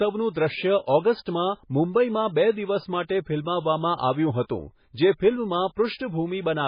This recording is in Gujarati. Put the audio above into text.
ઉત્સવનું દૃશ્ય ઓગસ્ટમાં મુંબઈમાં બે દિવસ માટે ફિલ્મવામાં આવ્યું હતું, જે ફિલ્મમાં પૃષ્ઠભૂમિ બનાવે